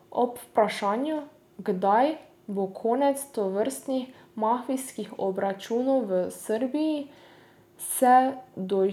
Ob vprašanju, kdaj bo konec tovrstnih mafijskih obračunov v Srbiji, se